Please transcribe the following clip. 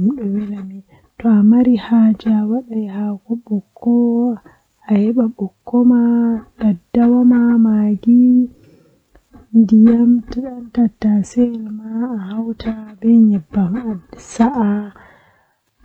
sooda ko mi mari haaje malla mi sooda ko ayidi waddungo am man amma do awaddani am hunde feere doole mi